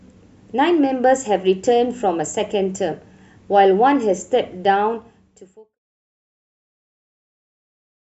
nine members have returned from a second term while one has stepped down to focus on other interests